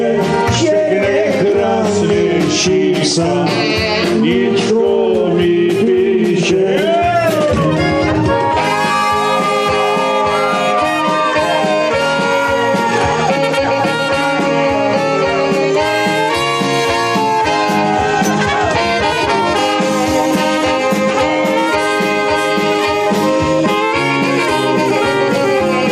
všechny krásnějším sádničkou